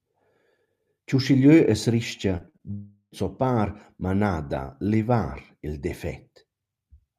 Cha uschigliö as ris-cha zoppar, ma na da levar il defet».